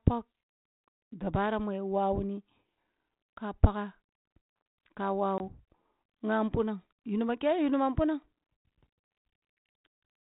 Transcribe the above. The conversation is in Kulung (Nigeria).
dabara muya wawuni ka pakka ka wawu, nga pun am, ke yunibam punam,